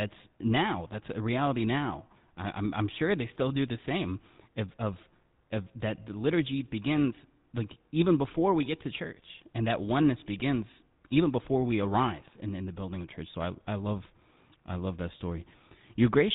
that's now, that's a reality now. I, am sure they still do the same of, of, of that the liturgy begins like even before we get to church and that oneness begins even before we arrive in, in the building of church so I, I love i love that story your grace